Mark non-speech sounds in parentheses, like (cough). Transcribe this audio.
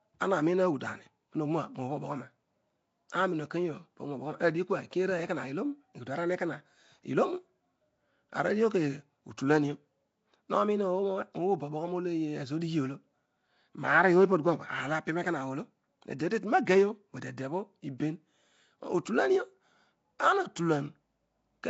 erna nin oghuduari a- a ghool oboghona, ana nũ okeyaar noghol oboghoroa hadighi kua ikeyarooy ekonaghuduarani ekona nonu aarobho adighiobho keghe etulan oolo (hesitation) parooy opbho dikeablo aar olo apronaar oolo, edetetuna yey oh but edebho ibeh utuladio, ana atulein